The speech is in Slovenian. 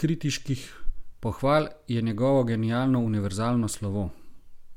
kritiških pohval, je njegovo genialno, univerzalno slovo.